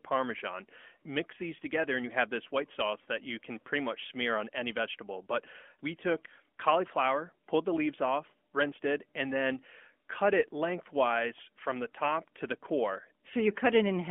parmesan. Mix these together, and you have this white sauce that you can pretty much smear on any vegetable. But we took cauliflower, pulled the leaves off, rinsed it, and then cut it lengthwise from the top to the core so you cut it in